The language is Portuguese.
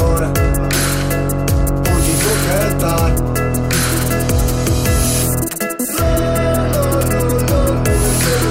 agora